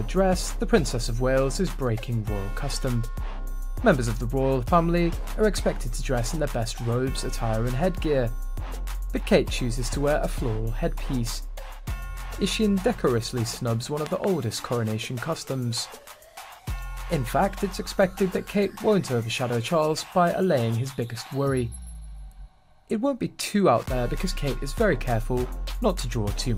dress, the Princess of Wales is breaking royal custom. Members of the royal family are expected to dress in their best robes, attire, and headgear, but Kate chooses to wear a floral headpiece. Ishin decorously snubs one of the oldest coronation customs. In fact, it's expected that Kate won't overshadow Charles by allaying his biggest worry it won't be too out there because Kate is very careful not to draw too